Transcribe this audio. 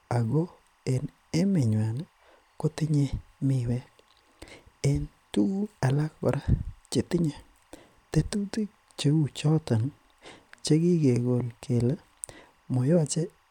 ako en emenywanikotinye miwek en tuguk alak chetinye tetutik cheu chotoni chekikon kele moyoche